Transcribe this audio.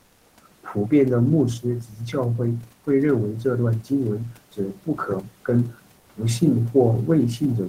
普遍的牧师及教会认为这段经文指不可跟不信或未信者